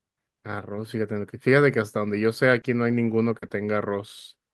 Arroz, fíjate, que- fíjate que hasta donde yo sé aquí no hay ninguno que tenga arroz.